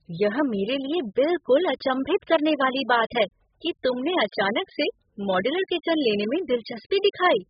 यह मेरे लिए बिलकुल अचम्भित करने वाली बात है कि तुमने अचानक से मॉड्यूलर किचन लेने में दिलचस्पी दिखाई।